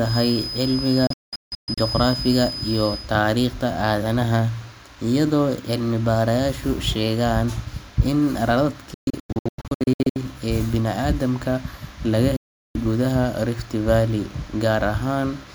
leedahay cilmiga juqraafiga iyo taariikhda aadanaha, iyadoo cilmi-baarayaashu sheegeen in raadadkii ugu horreeyay ee bini’aadamka laga gudaha Rift Valley, gaar ahaan